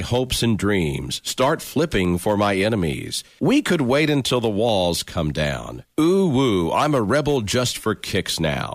hopes and dreams. Start flipping for my enemies. We could wait until the walls come down. Ooh woo, I'm a rebel just for kicks now.